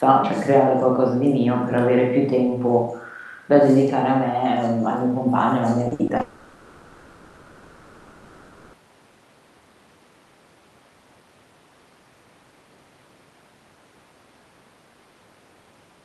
cioè creare qualcosa di mio per avere più tempo da dedicare a me, mh, al mio compagno, alla mia vita,